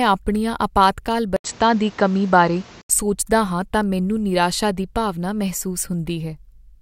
ਆਪਣੀਆਂ ਅਪਾਤਕਾਲ ਬੱਚਤਾਂ ਦੀ ਕਮੀ ਬਾਰੇ ਸੋਚਦਾ ਹਾਂ ਤਾਂ ਮੈਨੂੰ ਨਿਰਾਸ਼ਾ ਦੀ ਭਾਵਨਾ ਮਹਿਸੂਸ ਹੁੰਦੀ ਹੈ।